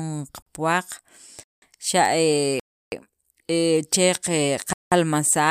qapuwaq xa' che qalmasaal